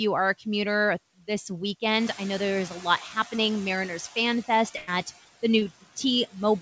you are a commuter this weekend. I know there's a lot happening. Mariners Fan Fest at the new T Mobile